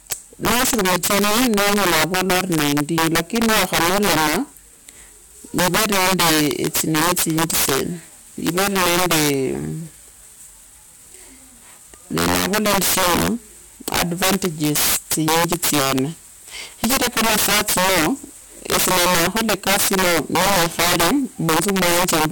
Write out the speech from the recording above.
wavola ari nendinyu lakini niwakhanalana nivernendelee tsa nee tenda eyo lakini wandakhalano nyendawali endii at- least sirii nashiri mucheni niwanyola tsyene yivere neendee nye ndavola endi shira advantages tsi nyinyi tsyene shichura kama saa tsino onyola khula ekasi yanje nenali muunzu mwanje